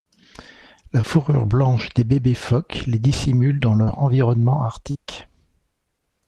La fourrure blanche des bébés phoques les dissimule dans leur environnement arctique.